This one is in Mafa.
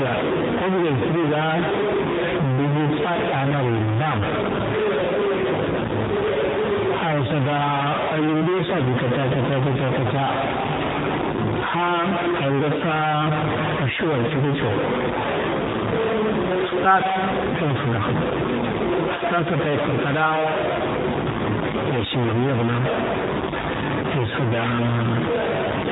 ga kobga azha tiriga dubu fad a dari sldam ai salta liv diyasa a vina kate kake, kate har ai ngwatsa. Shuwal tsagatsaw stad aifida had stad sata ai bikada ai shik gawi avina ai sada